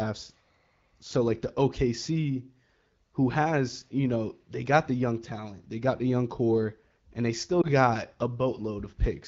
drafts. So, like the OKC, who has, you know, they got the young talent, they got the young core, and they still got a boatload of picks.